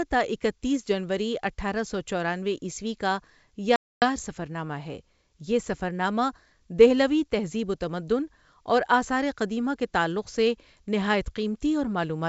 تا اکتیس جنوری اٹھارہ سو چورانوے عیسوی کا یادگار سفرنامہ ہے، یہ سفرنامہ دہلوی تہذیب وتمدن اور آثار قدیمہ کے تعلق سے نہایت قیمتی اور معلوماتی